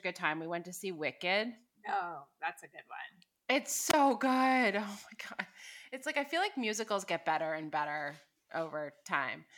good time. We went to see Wicked. Oh, that's a good one. It's so good. Oh my god, it's like I feel like musicals get better and better over time.